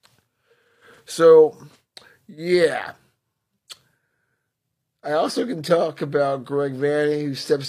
So, yeah, I also can talk about Greg Vanney, who steps